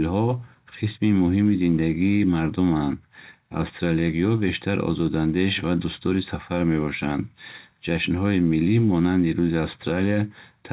соҳилҳо қисми муҳими тарзи зиндагии мардуманд. Австралиягиҳо бештар озодандеш ва дӯстдори сафар мебошанд. Ҷашнҳои миллӣ монанди Рӯзи Австралия